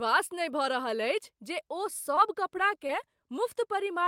विश्वास नहि भऽ रहल अछि जे ओ सब कपड़ाकेँ मुफ्त परिमार्जित